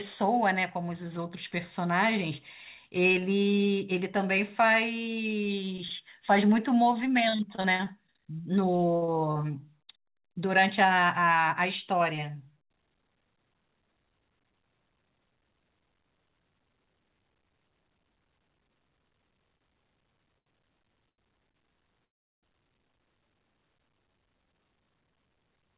pessoa, né, como os os outros personagens, ele ele também faz faz muito movimento, né? No durante a, a, a história.